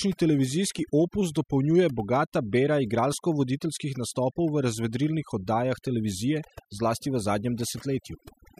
televizijski opus dopolnjuje bogata bera igralsko voditeljskih nastopov v razvedrilnih oddajah televizije, zlasti v zadnjem desetletju.